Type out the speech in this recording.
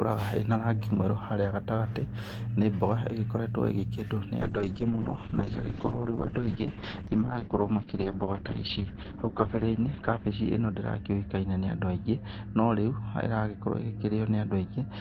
ĩna rangi mwerũ haríĩ gatagatĩ, nĩ mboga ĩgĩkoretwo ĩgĩkĩendwo nĩ andũ aingĩ mũno, na ĩgagĩkorwo rĩu andũ aingĩ nĩ maragĩkorwo makĩrĩa mboga ta ici. Hau kabere-inĩ, kabĩci ĩno ndĩrakĩuĩkaine nĩ andũ aingĩ, no rĩu ĩragĩkorwo ĩgĩkĩrĩo nĩ andũ aingĩ,